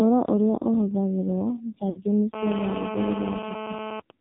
Taurũ iria ihũthagĩrũo kaingĩ nĩ cia tharaithĩ gũthondeka.